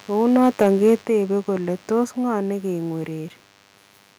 Kounoton keteebe kole tos ng'o nike ng'wererii?